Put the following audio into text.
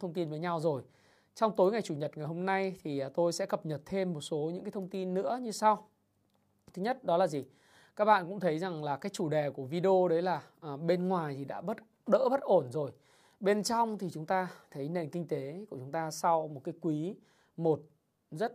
thông tin với nhau rồi. Trong tối ngày chủ nhật ngày hôm nay thì à, tôi sẽ cập nhật thêm một số những cái thông tin nữa như sau. Thứ nhất đó là gì? các bạn cũng thấy rằng là cái chủ đề của video đấy là à, bên ngoài thì đã bất đỡ bất ổn rồi bên trong thì chúng ta thấy nền kinh tế của chúng ta sau một cái quý một rất